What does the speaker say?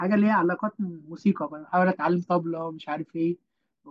حاجه ليها علاقات موسيقى كنت بحاول اتعلم طبلة مش عارف ايه